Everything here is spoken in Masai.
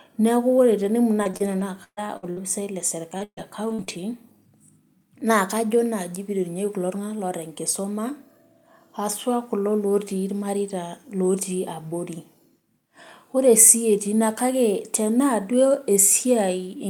neeku tenemutu naaji nanu aakara olopisaai lesirkali ecounty, naa kajo naaji pee eiterunyieki kulo tunganak oota enkisuma haswa kulo otii irmareita lotii abori, kake ore sii ati ina tena duo esiai